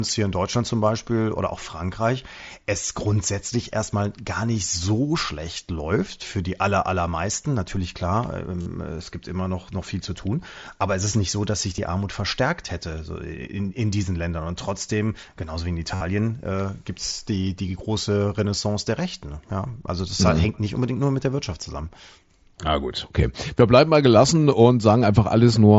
hier in Deutschland zum Beispiel oder auch Frankreich es grundsätzlich erstmal gar nicht so so schlecht läuft für die aller, allermeisten. Natürlich klar, ähm, es gibt immer noch, noch viel zu tun. Aber es ist nicht so, dass sich die Armut verstärkt hätte in, in diesen Ländern. Und trotzdem, genauso wie in Italien, äh, gibt es die, die große Renaissance der Rechten. Ja, also das mhm. hängt nicht unbedingt nur mit der Wirtschaft zusammen. Ah gut, okay. Wir bleiben mal gelassen und sagen einfach alles nur